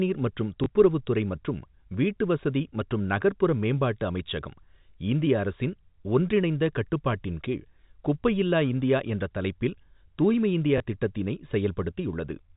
மற்றும் துப்புரவுத் துறை மற்றும் வீட்டுவசதி மற்றும் நகர்புற மேம்பாட்டு அமைச்சகம், இந்திய அரசின் ஒன்றிணைந்த கட்டுப்பாட்டின்கீழ் குப்பையில்லா இந்தியா என்ற தலைப்பில் தூய்மை இந்தியா திட்டத்தினை செயல்படுத்தியுள்ளது.